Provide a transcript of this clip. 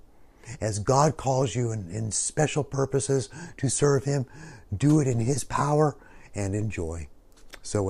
As God calls you in, in special purposes to serve Him, do it in His power and in joy. So,